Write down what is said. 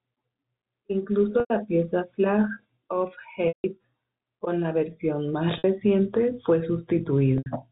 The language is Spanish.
Incluso la pieza "Flag of Hate" con la versión más reciente fue sustituida.